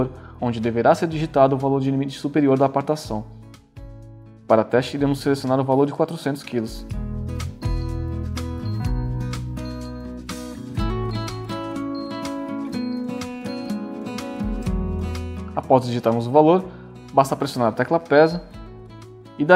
onde deverá ser digitado o valor de limite superior da apartação. Para teste, iremos selecionar o valor de 400 kg. Após digitarmos o valor, basta pressionar a tecla PESA e dar